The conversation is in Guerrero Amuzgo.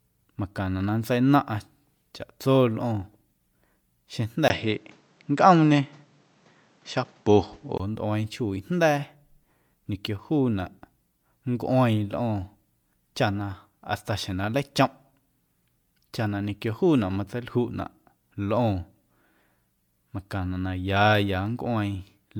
macaⁿnaꞌ na nntseinaaⁿꞌaⁿ chaꞌtso lꞌo̱o̱ⁿ xeⁿjnda̱ jeꞌ nncꞌoomñe xapo oo nntꞌueeⁿ chjoowiꞌ jnda̱a̱ ñequio juunaꞌ nncꞌueeⁿ lꞌo̱o̱ⁿ chaꞌ na hasta xjeⁿ na nleichomꞌ chaꞌ na ñequio juunaꞌ matseiljuꞌnaꞌ lꞌo̱o̱ⁿ macaⁿnaꞌ na ya ya nncꞌueeⁿ